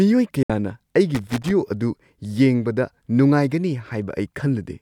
ꯃꯤꯑꯣꯏ ꯀꯌꯥꯅ ꯑꯩꯒꯤ ꯚꯤꯗꯤꯑꯣ ꯑꯗꯨ ꯌꯦꯡꯕꯗ ꯅꯨꯡꯉꯥꯏꯒꯅꯤ ꯍꯥꯏꯕ ꯑꯩ ꯈꯜꯂꯨꯗꯦ!